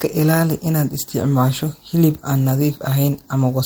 ilaali inaad isticmaasho hilib aan nadiif ahayn ama